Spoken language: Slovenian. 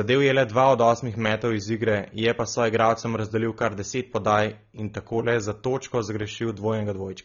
Zadel je le dva od osmih metov iz igre, je pa soigalcem razdelil kar deset podaj in tako le za točko zgrešil dvojnega dvojčka.